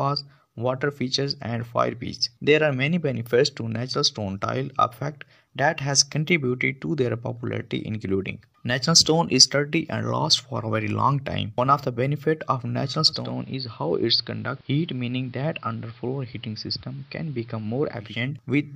paths, water features and fire pits. There are many benefits to natural stone tile effect that has contributed to their popularity including Natural stone is sturdy and lasts for a very long time. One of the benefit of natural stone is how it's conduct heat meaning that underfloor heating system can become more efficient with